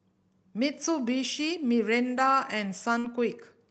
Mitsubishi Mirinda and Sunquick